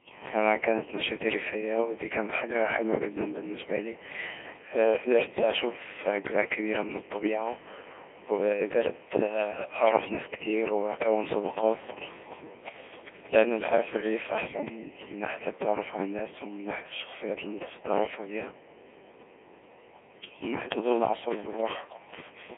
أنا كانت نشأتي ريفية ودي كانت حاجة حلو جدا بالنسبالي قدرت أشوف أجزاء كبيرة من الطبيعة وقدرت اعرف ناس كتير واكون صداقات لأن الحياة في الريف احسن من ناحية التعرف على الناس ومن ناحية الشخصيات اللي انت بتتعرف عليها ومن ناحية هدوء الاعصاب والراحة